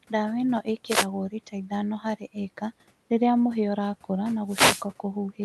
dawa ĩno ĩkĩragũo lĩta ĩthano harĩ ĩka rĩrĩa mũhĩa ũrakũra na gũcoka kũhũhĩrũo